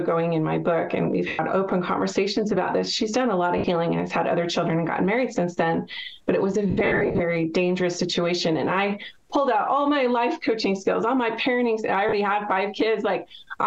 going in my book, and we've had open conversations about this. She's done a lot of healing and has had other children and gotten married since then, but it was a very, very dangerous situation. And I pulled out all my life coaching skills, all my parenting. I already had five kids. Like I